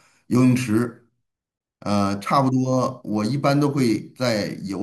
游泳池呃，差不多，我一般都会在游